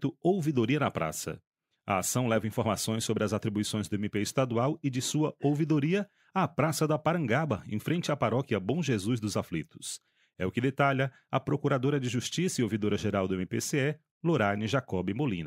Ouvidoria na Praça. A ação leva informações sobre as atribuições do MP estadual e de sua ouvidoria à Praça da Parangaba, em frente à paróquia Bom Jesus dos Aflitos. É o que detalha a Procuradora de Justiça e Ouvidora-Geral do MPCE, Lorane Jacob Molina.